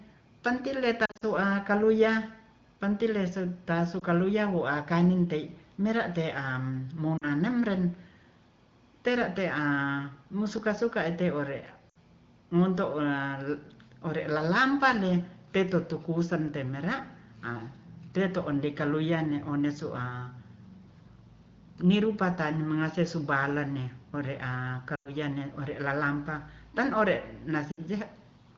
tante la sua kaluya pantele pantele ka sukaluya wo a kanin tei nyere te a monanam tera te a mu suka-suka te oore monto ore lalampa peto tu kusen te merah teto nde kaluyane one su a nir patan mangase subalane ore a kary yanen ore lalampa tan ore nasi jaha